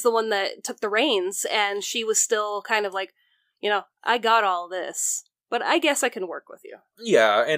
the one that took the reins and she was still kind of like you know i got all this but i guess i can work with you yeah and